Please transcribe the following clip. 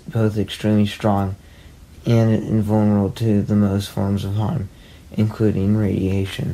both extremely strong, and invulnerable to most forms of harm, including radiation.